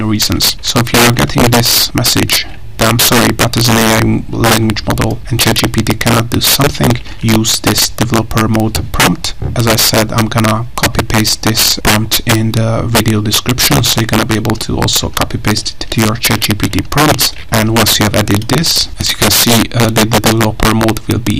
reasons. So if you are getting this message, I'm sorry, but as an AI language model and ChatGPT cannot do something, use this developer mode prompt. As I said, I'm gonna copy paste this prompt in the video description, so you're gonna be able to also copy paste it to your ChatGPT prompts. And once you have added this, as you can see, uh, the, the developer mode will be